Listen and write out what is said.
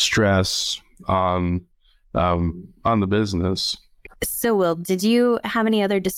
stress on um, on the business. So, Will, did you have any other